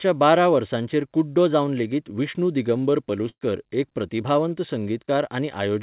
बारां वर्सांचेर कुड्डो जावन लेगीत विष्णु दिगंबर पलुस्कर एक प्रतिभावंत संगीतकार आनी आयोजक